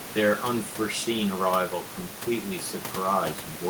Their unforeseen arrival completely surprises